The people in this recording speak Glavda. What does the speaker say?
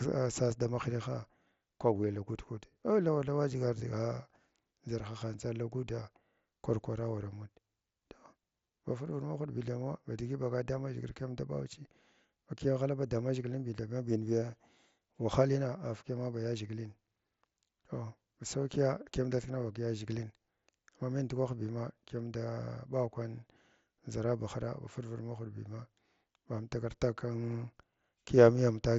sas da ma hineha ka gwuya lagud nud a an aradʒijam dziga a zarhahantsa ar kguda krar kwara awaranud toh ba firvid naɗbi thama badigi ɓaga damʒhigla kiyam da baw chii ba kiyam ghala damaʒhigila nimi thabiya wahalina a fakyəma yaʒhigilin toh, ba saukiya kiyamda thikna vak yaʒhiglin mai mai ndukwahin bima kiyam da ɓa ɓaw kwan zarnba harha ba firvid mahuɗibima ba amtagar tag kin kiyamiyam